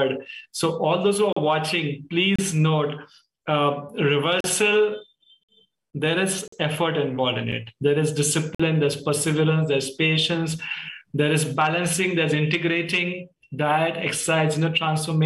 word. So, all those who are watching, please note uh, reversal there is effort involved in it there is discipline there's perseverance there's patience there is balancing there's integrating diet, exercise, you know, transformation,